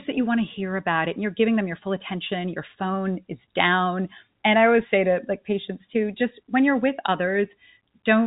that you want to hear about it and you're giving them your full attention, your phone is down. And I always say to like patients too, just when you're with others, don't